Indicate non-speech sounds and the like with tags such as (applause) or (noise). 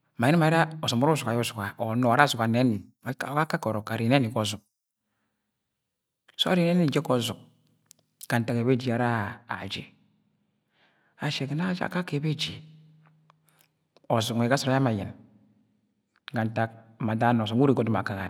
Ma ayẹnẹ mo arẹ ọsọm uru uzuga yẹ uzuga or nọ ara azuga nẹni (noise) wa akake ọrọk arre nẹni ga ọzuk so arre neni jẹ ga ọzuk ga ntak beji, ara aji ashi ẹgọnọ aji akake beji, ozuk nwẹ ga sọọd ayọ ama ama ayẹn ya ntak ma ada na ọsọm wu urre ga ọdọm agagara